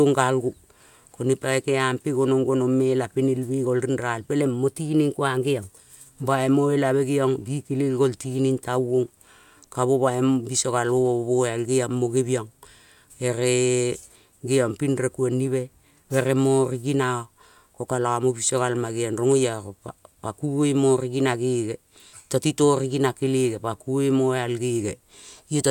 gal ngo. Ko ne pai kena mpe gonong gonong me la penelve gol renre ra ne peleng mo tining kuang gaong ba mo elabe ge iong ti bikelel gol tining tai uong ka mo bai biso gal mo mo moal geiong mo gebiong. Ere-e geiong ping re kuong nibe, bere mo nnao ke ka lo mo biso galma geiong rong oia, pa kumoi mo nna ge ne to ti to nna kele nge pa kumoi moal ge nge. Io to